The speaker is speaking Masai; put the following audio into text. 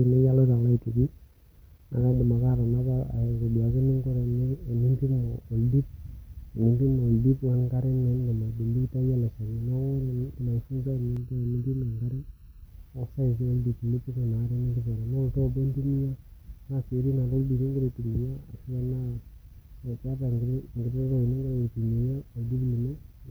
ainei aloito aituku naliki enaiko tenaipima oldip wee nkare tenaa olntome lee nkare egira aitumia tenaa sioten are oldip egira aitumia niwoshoki enkiteng enkiyia niwoshoki